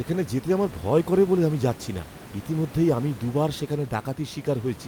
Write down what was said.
সেখানে যেতে আমার ভয় করে বলে আমি যাচ্ছি না। ইতিমধ্যেই আমি দু'বার সেখানে ডাকাতির শিকার হয়েছি।